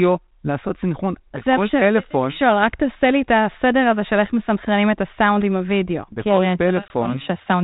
לעשות סנכרון. זה מה שרציתי לשאול, רק תעשה לי את הסדר הזה של איך מסנכרנים את הסאונד עם הוידאו. בכל לא פלאפון. כי שהסאונד